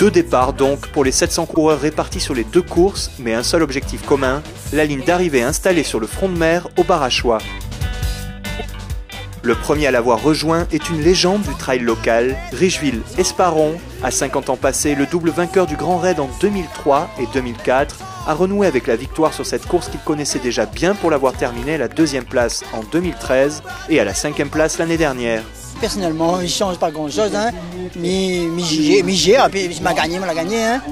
Deux départs donc pour les 700 coureurs répartis sur les deux courses, mais un seul objectif commun, la ligne d'arrivée installée sur le front de mer au Barachois. Le premier à l'avoir rejoint est une légende du trail local, Richville Esparon. À 50 ans passés, le double vainqueur du Grand Raid en 2003 et 2004 a renoué avec la victoire sur cette course qu'il connaissait déjà bien pour l'avoir terminée à la deuxième place en 2013 et à la cinquième place l'année dernière. Personnellement, il ne change pas grand-chose. Hein. Mais, mais j'ai, m'a gagné, m'a gagné. Hein.